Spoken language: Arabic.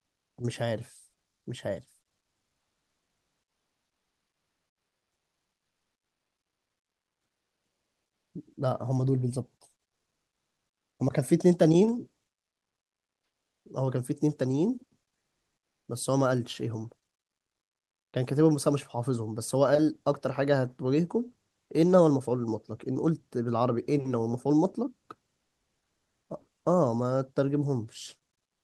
مش عارف مش عارف لا هم دول بالظبط هما كان في اتنين تانيين هو كان في اتنين تانيين بس هو ما قالش ايه هم كان كاتبهم بس أنا مش حافظهم بس هو قال اكتر حاجه هتواجهكم ان هو المفعول المطلق ان قلت بالعربي ان هو المفعول المطلق اه آه، ما تترجمهمش